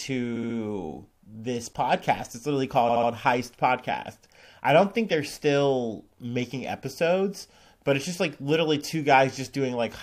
to this podcast. It's literally called Heist Podcast. I don't think they're still making episodes, but it's just like literally two guys just doing like